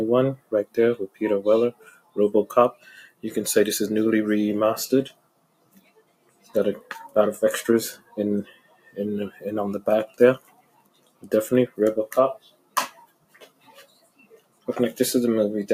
one right there with Peter Weller, RoboCop. You can say this is newly remastered. It's got a lot of extras in and and on the back there definitely River Robocop looking like this is a movie that